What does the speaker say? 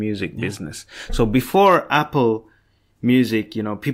music yeah. business. So before Apple Music, you know, people